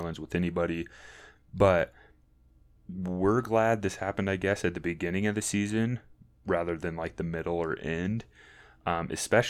with anybody, but we're glad this happened, I guess, at the beginning of the season rather than like the middle or end, um, especially